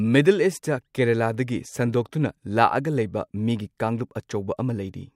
Middle east ꯀꯦꯔꯂꯥꯗꯒꯤ ꯁꯟꯗꯣꯛꯇꯨꯅ ꯂꯥꯛꯑꯒ ꯂꯩꯕ ꯃꯤꯒꯤ ꯀꯥꯡꯂꯨꯞ ꯑꯆꯧꯕ ꯑꯃ ꯂꯩꯔꯤ꯫